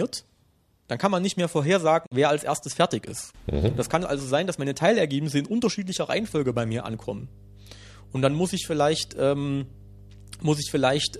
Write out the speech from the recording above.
dann kann man nicht mehr vorhersagen, wer als erstes fertig ist. Mhm. Das kann also sein, dass meine Teilergebnisse in unterschiedlicher Reihenfolge bei mir ankommen. Und dann muss ich vielleicht, ähm, muss ich vielleicht